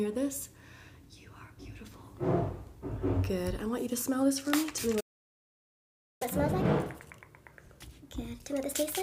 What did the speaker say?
this. You are beautiful. Good. I want you to smell this for me. Tell me what it smells like. Good. Tell me what this tastes